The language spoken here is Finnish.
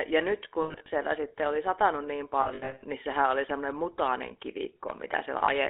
Ja nyt kun siellä sitten oli satanut niin paljon, niin sehän oli semmoinen mutaanen kivikko, mitä siellä